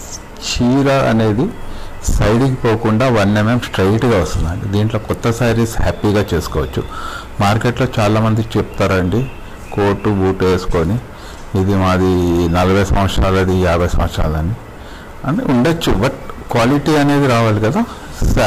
చీర అనేది సైడ్కి పోకుండా వన్ ఎంఎం స్ట్రైట్గా వస్తుందండి దీంట్లో కొత్త శారీస్ హ్యాపీగా చేసుకోవచ్చు మార్కెట్లో చాలామంది చెప్తారండి కోటు బూట్ వేసుకొని ఇది మాది నలభై సంవత్సరాలది యాభై సంవత్సరాలని అని ఉండొచ్చు బట్ క్వాలిటీ అనేది రావాలి కదా